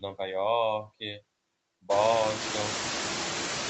Nova York, Boston.